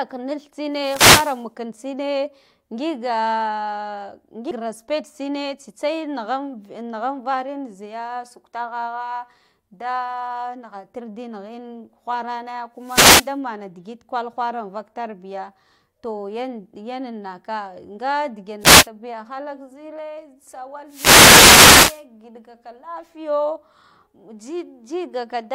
aka nith tsine whara mukin tsine ngiga ngig respect tsine tsitsa nigha, nigha n varin ziya suktaghaha da nighatirdi nigh in wharana kuna ngin da man digid kwai whara an vaktarbiya to yan, yanan naka nga dige naka biya halak zile sawal zil wharane giɗgaka lafiyo ji, jigaka